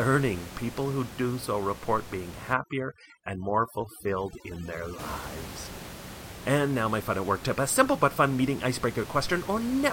learning. People who do so report being happier and more fulfilled in their lives. And now my fun at work tip. A simple but fun meeting icebreaker question or networking